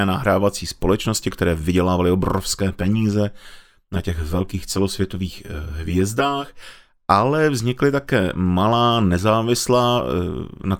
nahrávací společnosti, které vydělávaly obrovské peníze na těch velkých celosvětových hvězdách, ale vznikly také malá nezávislá